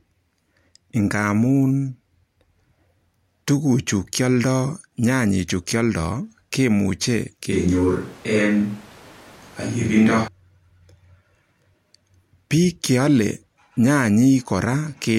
ngamun tukuchu kialdoi nyanyechu kialdoi kemuche kenyor eng ayepindo biik cheole nyanyik kora